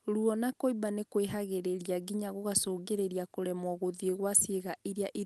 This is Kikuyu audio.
ruo na kũimba nĩkwĩhagĩrĩriaa nginya gũgacũngĩrĩria kũremwo gũthiĩ gwa ciĩga irĩa